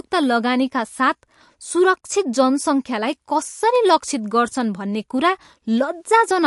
लगानीका साथ सुरक्षित जनसङ्ख्यालाई कसरी लक्षित गर्छन् भन्ने कुरा लज्जाजनक